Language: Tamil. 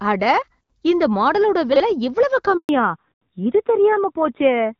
அட! இந்த மாடலோட வெல இவ்வளவு கம்மியா!? இது தெரியாமப் போச்சே!